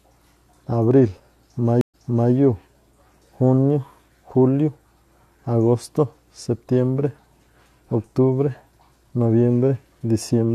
abríi̱l, mayúu̱, júniú, júliú, agóstú, setiémbré, oktúbrí, nobiémbré, disiembré.